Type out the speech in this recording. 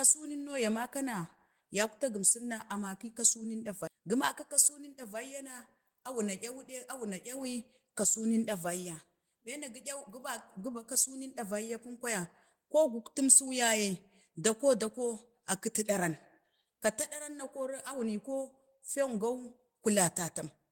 kasunan yo ya maka na yakta gəmsin na, a haki kosunun yo maka na yakta gənsin na, a halci kosunnun ɗavayya, gumakə kasuman ɗavayyana, awu na ɗyaw, awu na ɗyawu kasuman, ɗavayya, bee na gə ɗya wu, go baga, ba kasumun ɗavayyam kwaya, ko guktun su yayee, doko, doko a kiti ɗarang, kata ɗaran na koro, awaniko feen gan kwatam